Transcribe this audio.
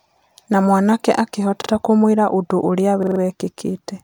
Na mwanake akĩhota kũmwĩra ũndũ ũrĩa wekĩkĩte.